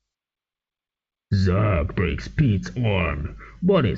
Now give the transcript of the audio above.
Zack breaks Pete's arm but is